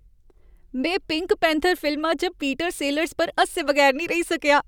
में pink panther फिल्मा च पीटर सेलर्स पर हस्से बगैर नेईं रेही सकेआ।